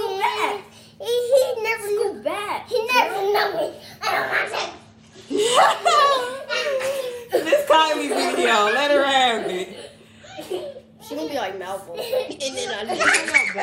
school back. He, he never knew. back. He never knew me. I don't want to. this Kiley's video. Let her have it. She gonna be like Malfoy, and then I just come out